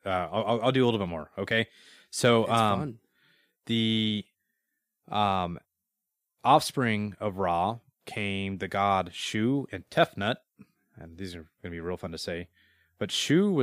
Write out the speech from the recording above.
Uh, I'll, I'll do a little bit more. Okay, so um, the um, offspring of Ra came the god Shu and Tefnut, and these are going to be real fun to say. But Shu was